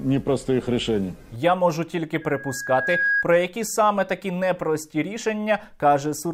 непростих рішень. Я можу тільки припускати, про які саме такі непрості рішення каже